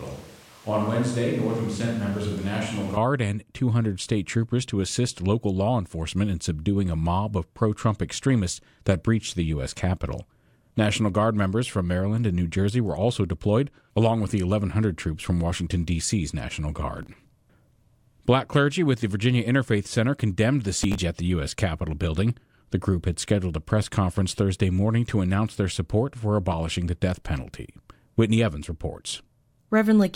On Wednesday, Northam sent members of the National Guard and 200 state troopers to assist local law enforcement in subduing a mob of pro Trump extremists that breached the U.S. Capitol. National Guard members from Maryland and New Jersey were also deployed, along with the 1,100 troops from Washington, D.C.'s National Guard. Black clergy with the Virginia Interfaith Center condemned the siege at the U.S. Capitol building. The group had scheduled a press conference Thursday morning to announce their support for abolishing the death penalty. Whitney Evans reports. Reverend